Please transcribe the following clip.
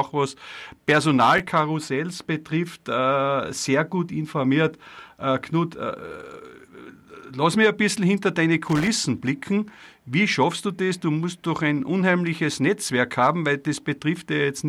auch was Personalkarussells betrifft, äh, sehr gut informiert. Äh, Knut, äh, lass mich ein bisschen hinter deine Kulissen blicken. Wie schaffst du das? Du musst doch ein unheimliches Netzwerk haben, weil das betrifft ja jetzt